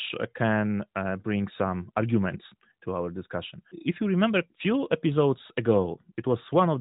can uh, bring some arguments to our discussion. If you remember, few episodes ago, it was one of